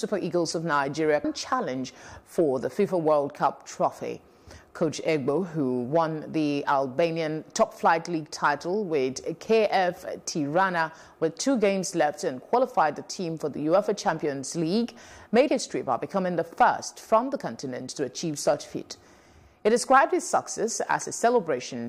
Super Eagles of Nigeria can challenge for the FIFA World Cup trophy. Coach Egbo, who won the Albanian Top Flight League title with KF Tirana with two games left and qualified the team for the UEFA Champions League, made history by becoming the first from the continent to achieve such feat. He described his success as a celebration